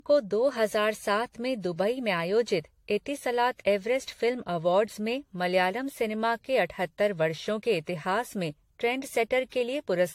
को दो हजार सात में दुबई में आयोजित एतिसलात एवरेस्ट फिल्म अवार्ड्स में मलयालम सिनेमा के अठहत्तर वर्षों के इतिहास में ट्रेंडसेटर के लिए